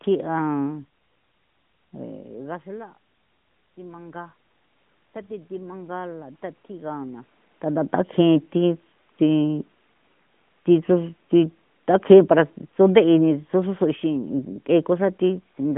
tjia e gasela thimanga tja thi thimangala tha tjigana tha ntha taji thi thi thisu thi takje para sunthe ni tususu xi ng'e cosa thi sintha